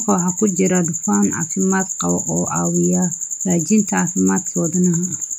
waxaa ku jira dufan caafimaad qaba oo caawiya hagaajinta caafimaadka wadnaha.